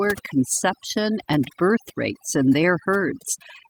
conception and birth rates in their herds,